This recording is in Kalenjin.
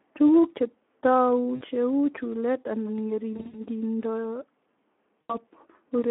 Tuguk cheatagu, cheu chuleet anan ngeringindoop